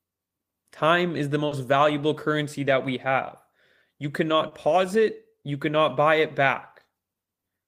Time is the most valuable currency that we have. You cannot pause it, you cannot buy it back.